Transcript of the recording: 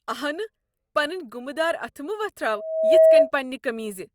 انہہ۔ پنٕنۍ گُمہٕ دار اتھہٕ مہ وۄتھراو یتھ كٕنۍ پنٛنہِ قمیضہ۔